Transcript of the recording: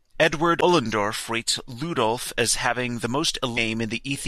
Edward Ullendorff rates Ludolf as having "the most name in